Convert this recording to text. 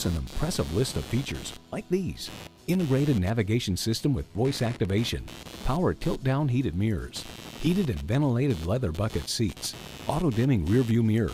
an impressive list of features like these. Integrated navigation system with voice activation, power tilt-down heated mirrors, heated and ventilated leather bucket seats, auto-dimming rearview mirror,